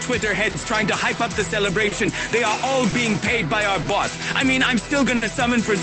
Twitter heads trying to hype up the celebration. They are all being paid by our boss. I mean, I'm still gonna summon for